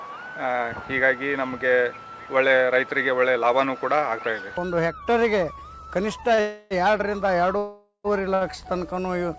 ಹೀಗಾಗಿ ನಮಗೆ ಒಳ್ಳೆ ರೈತರಿಗೆ ಒಳ್ಳೆ ಲಾಭನೂ ಕೂಡ ಆಗ್ತಾ ಇದೆ ಒಂದು ಹೆಕ್ಟರಿಗೆ ಕನಿಷ್ಠ ಎರಡರಿಂದ ಎರಡೂವರೆ ಲಕ್ಷ ತನಕನೂ